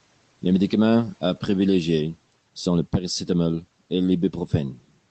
Les médicaments à privilégier sont le paracétamol et l'ibuprofène.